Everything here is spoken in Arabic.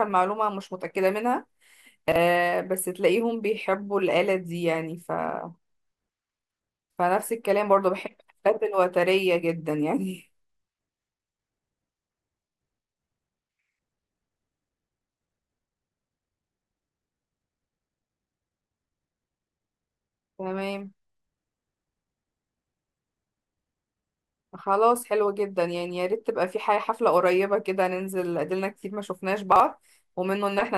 المعلومة مش متأكدة منها آه بس تلاقيهم بيحبوا الآلة دي يعني ف... فنفس الكلام برضو بحب الآلات الوترية جدا يعني تمام خلاص حلو جدا يعني يا ريت تبقى في حاجة حفلة قريبة كده ننزل قدلنا كتير ما شفناش بعض ومنه إن احنا